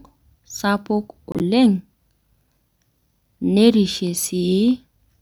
sapuk oleng, nerishie sii